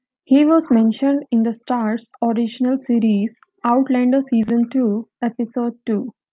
He was mentioned in the Starz original series, Outlander season two, episode two.